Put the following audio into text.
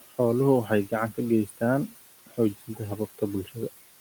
Xooluhu waxay gacan ka geystaan ??xoojinta hababka bulshada.